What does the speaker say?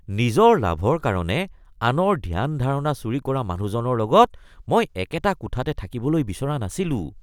নিজৰ লাভৰ কাৰণে আনৰ ধ্যান-ধাৰণা চুৰি কৰা মানুহজনৰ লগত মই একেটা কোঠাতে থাকিবলৈ বিচৰা নাছিলোঁ।